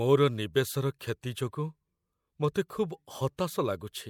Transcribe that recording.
ମୋର ନିବେଶର କ୍ଷତି ଯୋଗୁଁ ମୋତେ ଖୁବ୍ ହତାଶ ଲାଗୁଛି।